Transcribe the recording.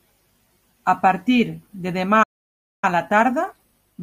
A partir de demà a la tarda